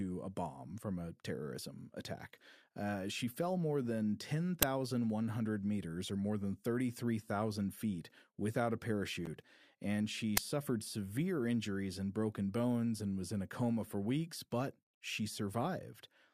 to a bomb from a terrorism attack. Uh, she fell more than 10,100 meters, or more than 33,000 feet, without a parachute, and she suffered severe injuries and broken bones and was in a coma for weeks, but she survived.